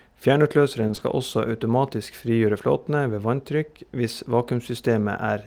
Fjernutløseren skal også automatisk frigjøre flåtene ved vanntrykk hvis vakuum-systemet er